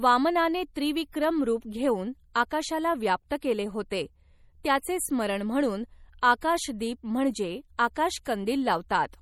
वामनाने त्रिविक्रम रूप घेऊन आकाशाला व्याप्त केले होते, त्याचे स्मरण म्हणून आकाशदीप म्हणजे आकाशकंदील लावतात.